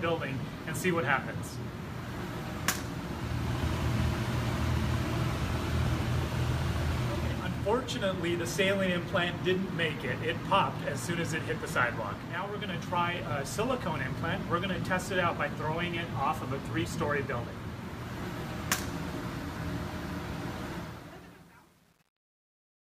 building and see what happens. Unfortunately, the saline implant didn't make it. It popped as soon as it hit the sidewalk. Now we're gonna try a silicone implant. We're gonna test it out by throwing it off of a three-story building.